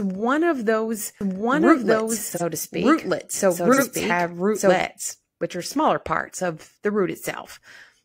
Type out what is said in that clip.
one of those rootlets, so to speak. So, roots have rootlets, which are smaller parts of the root itself.